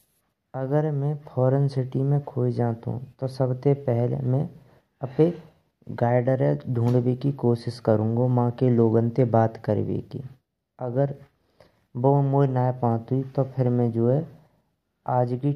अगर मे foreign city में खोए जानत हों। तो सबते पहेल मे आपाय गाइडरै धुंदबै की कोसिस करुंगो, माके लोगो न ते बात करवे की अगर बु मोए नये पन्तुई तो फिर में आज की